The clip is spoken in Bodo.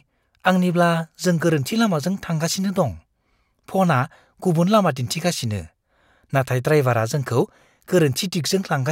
आंनिब्ला जों गोरोन्थि लामाजों थांगासिनो दं। फ'नआ गुबुन लामा दिन्थिगासिनो, नाथाय ड्राइवारा जोंखौ गोरोन्थि दिगजों